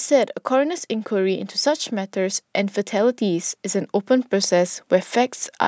said a coroner's inquiry into such matters and fatalities is an open process where facts are